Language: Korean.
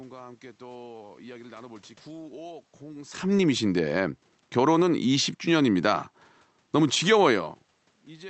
분과 함께 또 이야기를 나눠볼지 9503님이신데 결혼은 20주년입니다 너무 지겨워요